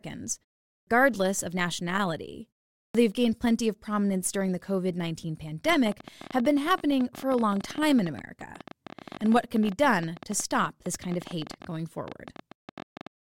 Americans, regardless of nationality, though they've gained plenty of prominence during the COVID 19 pandemic, have been happening for a long time in America. And what can be done to stop this kind of hate going forward?